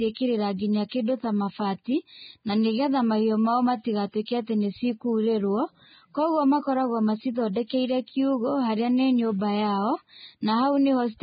magaciĩkĩrĩra nginya kĩndũ ta mabati, na nĩgetha mahiũ mao matigatuĩke atĩ nĩ cikurĩrwo. Koguo makoragwo macithondekeire kiugũ, harĩa nĩ nyũmba yao, na hau nĩho